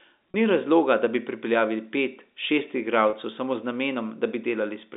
Ni razloga, da bi pripeljali pet, šest igralcev samo z namenom, da bi delali